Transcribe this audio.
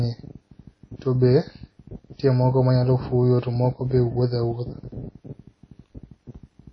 to be moko nyalo fuyo to moko to wuotho awuotha.